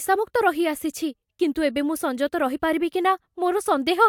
ନିଶାମୁକ୍ତ ରହିଆସିଛି, କିନ୍ତୁ ଏବେ ମୁଁ ସଂଯତ ରହିପାରିବି କି ନା ମୋର ସନ୍ଦେହ